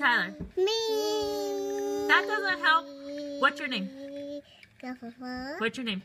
Tyler? Me. That doesn't help. What's your name? What's your name?